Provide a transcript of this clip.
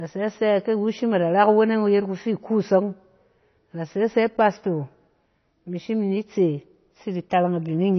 Ada tse sɛ ki wu shim ada ra kuweneng wu yet kufi kuus ↄng, ada tsɛ sɛ pastor imi shim nit se tsi di tarang abining